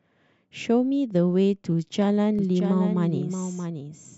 show me the way to Jalan Limau Manis